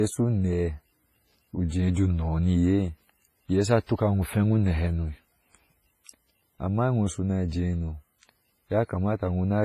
yeshu unee ujeeju nɔɔ ni iye iye shi shute yeshu unee ujeeju nɔɔ ni, iye iye sha ruka iewɔɔ feŋ unehano, amma iwɔɔ shuna jeno yakamta wɔɔna